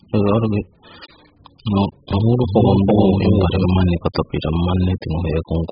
roki orukii ho huru pookong puuh impa roki manni koto pirong manni tingu hekongu